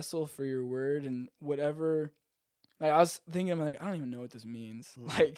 for your word and whatever. Like I was thinking, I'm like, I don't even know what this means. Mm-hmm. Like,